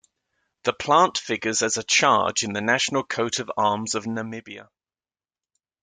The plant figures as a charge in the national coat of arms of Namibia.